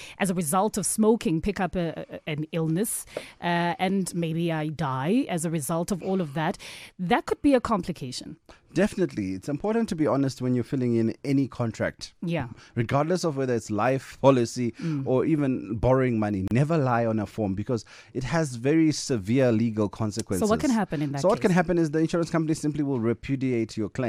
as a result, result of smoking pick up a, an illness uh, and maybe I die as a result of all of that, that could be a complication. Definitely. It's important to be honest when you're filling in any contract. Yeah. Regardless of whether it's life, policy, mm. or even borrowing money, never lie on a form because it has very severe legal consequences. So, what can happen in that So, case? what can happen is the insurance company simply will repudiate your claim.